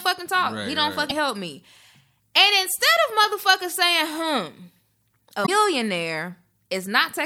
fucking talk. Right, he don't right. fucking help me. And instead of motherfuckers saying hum, a billionaire is not taking